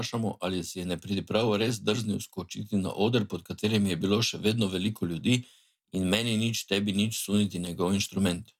vprašamo, ali si je nepridiprav res drznil skočiti na oder, pod katerim je bilo še vedno veliko ljudi, in meni nič, tebi nič suniti njegov inštrument.